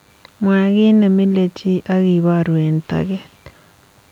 Mwaa kiiy nemile chii agibaru eng toget